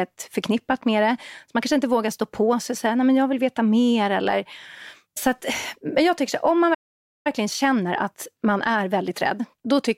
förknippat med det. Så man kanske inte vågar stå på sig och säga nej men jag vill veta mer eller så att, men jag tycker så, om man verkligen känner att man är väldigt rädd, då tycker